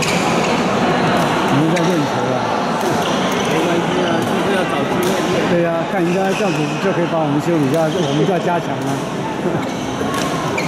你在练球啊？没关系啊，就是要找机会练。对呀，看人家这样子就可以帮我们修理一下，我们就要加强了。